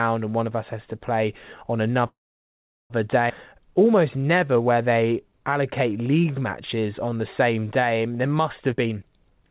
round, and one of us has to play on another day. almost never where they allocate league matches on the same day. There must have been